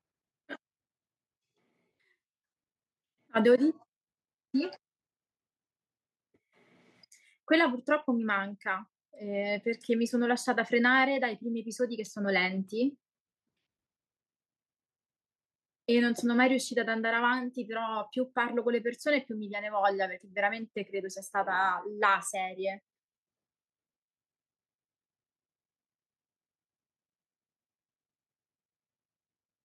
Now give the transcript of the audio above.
Ma devo dire, sì, Quella purtroppo mi manca, eh, perché mi sono lasciata frenare dai primi episodi che sono lenti e non sono mai riuscita ad andare avanti, però più parlo con le persone più mi viene voglia, perché veramente credo sia stata la serie.